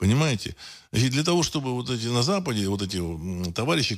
Понимаете? И для того, чтобы вот эти на Западе, вот эти товарищи,